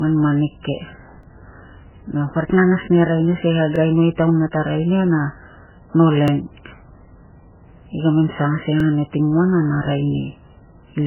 manmanik ke na parik na nas ni arai nia sikei kag ainoai i taun nata arai nia na no leng, i kamem sang asiang ane tinguan a na arai ni